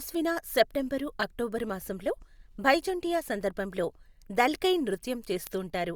ఆస్వినా September October మాసంలో భైఝుంటియా సందర్భంలో దల్కై నృత్యం చేస్తుంటారు.